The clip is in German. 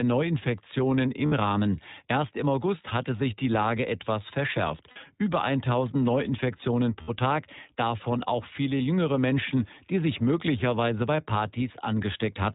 Neuinfektionen im Rahmen. Erst im August hatte sich die Lage etwas verschärft. Über 1000 Neuinfektionen pro Tag, davon auch viele jüngere Menschen, die sich möglicherweise bei Partys angesteckt